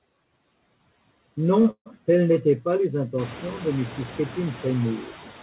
Non! telles n’étaient pas les intentions de Mrs Kethlen Seymour.